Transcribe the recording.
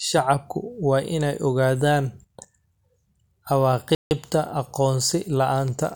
Shacabku waa inay ogaadaan cawaaqibka aqoonsi la'aanta.